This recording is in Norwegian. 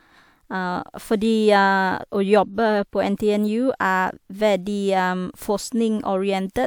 og Fordi å jobbe på NTNU er veldig forskningsorientert.